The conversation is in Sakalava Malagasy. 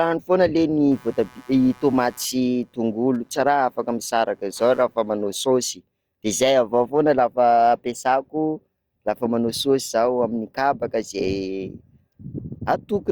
rano foana ley ny voatabi- tomaty sy tongolo, tsy raha afaka misaraka zao la fa manao saosy, de zay avao foana la fa ampiasako la fa manao saosy zaho amin'ny kabaka zay atokonako